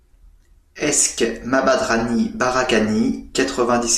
ESC MABANDRANI BARAKANI, quatre-vingt-dix-sept